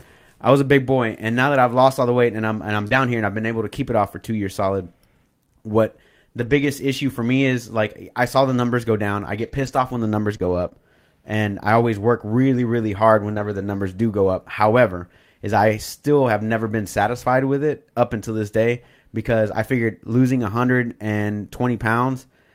I was a big boy, and now that I've lost all the weight and I'm and I'm down here and I've been able to keep it off for two years solid, what the biggest issue for me is like I saw the numbers go down. I get pissed off when the numbers go up, and I always work really really hard whenever the numbers do go up. However, is I still have never been satisfied with it up until this day because I figured losing 120 pounds,